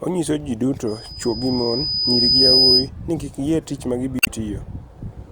Oniyiso ji duto chwo gi moni, niyiri gi yawuowi nii kik giyier tich ma gibiro tiyo.